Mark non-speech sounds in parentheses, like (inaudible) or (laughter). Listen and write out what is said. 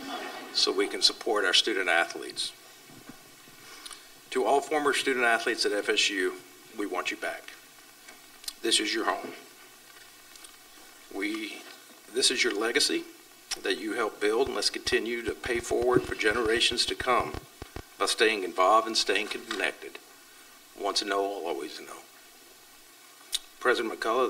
(laughs) so we can support our student athletes. To all former student athletes at FSU, we want you back. This is your home. We, this is your legacy that you helped build, and let's continue to pay forward for generations to come by staying involved and staying connected. Once to Nole, I'll always Nole. President McCullough,